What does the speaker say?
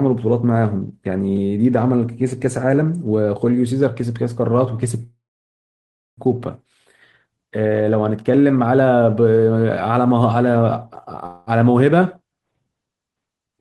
عملوا بطولات معاهم يعني ديدا عمل كسب كاس عالم وخوليو سيزر كسب كاس قارات وكسب كوبا آه لو هنتكلم على ب... على ما... على على موهبه